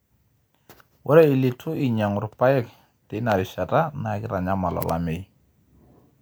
ore ileitu einyiang'u irpaek teina rishata naa keitanyamal olameyu.